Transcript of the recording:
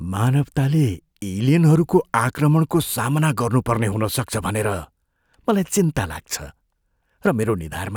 मानवताले एलियनहरूको आक्रमणको सामना गर्नुपर्ने हुन सक्छ भनेर मलाई चिन्ता लाग्छ र मेरो निधारमा